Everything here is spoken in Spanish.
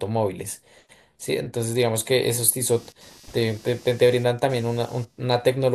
automóviles. Sí, entonces digamos que esos Tissot te, te- te- te brindan también una, un- una tecnología.